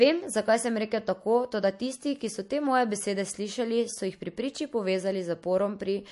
vem, zakaj sem rekel tako, toda tisti, ki so te moje besede slišali, so jih pri priči povezali z zaporom pri